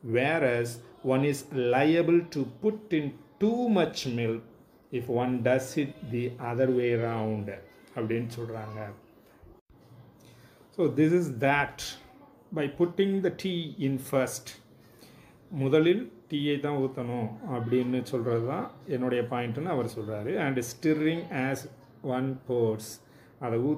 whereas one is liable to put in too much milk if one does it the other way around அப்படின்னு சொல்கிறாங்க so this is that by putting the tea in first முதலில் டீயை தான் ஊற்றணும் அப்படின்னு சொல்கிறது தான் என்னுடைய பாயிண்ட்னு அவர் சொல்கிறாரு and stirring as one pours அதை